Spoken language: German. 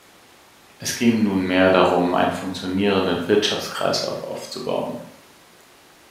Es ging nun mehr darum einen funktionierenden Wirtschaftskreislauf aufzubauen.